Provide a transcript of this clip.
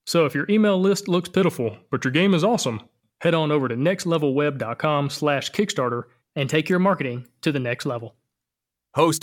So if your email list looks pitiful, but your game is awesome, head on over to nextlevelweb.com slash Kickstarter and take your marketing to the next level. Hosting